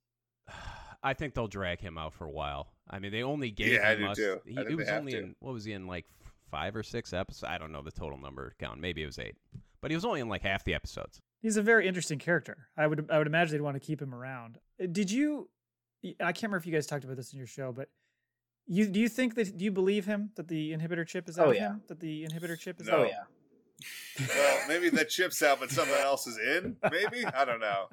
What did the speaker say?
I think they'll drag him out for a while. I mean, they only gave yeah, him I us, too. He, it was only in what was he in like five or six episodes? I don't know the total number count. Maybe it was eight, but he was only in like half the episodes. He's a very interesting character. I would I would imagine they'd want to keep him around. Uh, did you? I can't remember if you guys talked about this in your show, but you do you think that do you believe him that the inhibitor chip is? Oh, out? Oh yeah. No, well, maybe the chip's out, but something else is in. Maybe I don't know.